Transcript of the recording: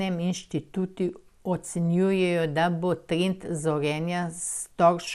inštitutu ocenjujejo, da bo trend zorenja storžkov